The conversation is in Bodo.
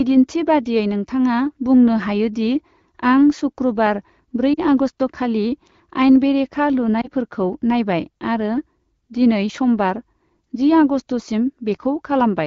बिदिन्थि बादियै नोंथाङा बुंनो हायोदि, आं सुक्रुबार, ब्रै आगस्तखालि आइनबेरेखा लुनायफोरखौ नायबाय आरो दिनै समबार, जि आगस्तसिम बेखौ खालामबाय।